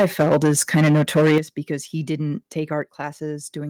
Liefeld is kind of notorious because he didn't take art classes doing